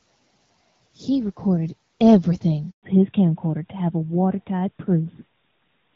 He recorded everything with his camcorder to have a watertight proof.